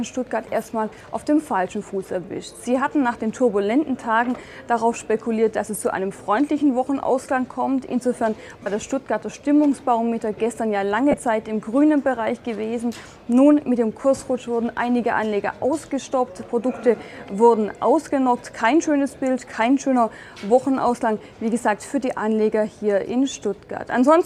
in Stuttgart erstmal auf dem falschen Fuß erwischt. Sie hatten nach den turbulenten Tagen darauf spekuliert, dass es zu einem freundlichen Wochenausgang kommt. Insofern war das Stuttgarter Stimmungsbarometer gestern ja lange Zeit im grünen Bereich gewesen. Nun mit dem Kursrutsch wurden einige Anleger ausgestoppt, Produkte wurden ausgenockt. Kein schönes Bild, kein schöner Wochenausgang, wie gesagt, für die Anleger hier in Stuttgart. Ansonsten